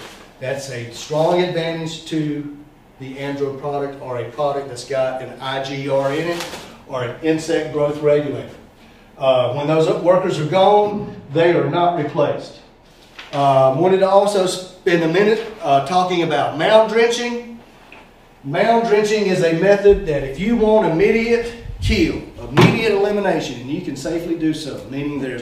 that's a strong advantage to the Amdro product or a product that's got an IGR in it or an insect growth regulator. Uh, when those workers are gone, they are not replaced. Uh, wanted to also spend a minute uh, talking about mound drenching. Mound drenching is a method that if you want immediate kill, immediate elimination, and you can safely do so, meaning there's